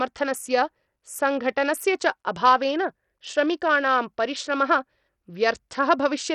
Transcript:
समर्थनस्य, सङ्घटनस्य च अभावेन श्रमिकाणां परिश्रमः व्यर्थः भविष्यति